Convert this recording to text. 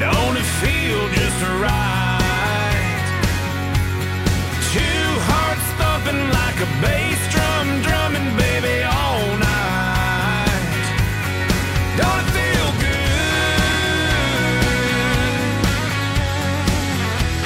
to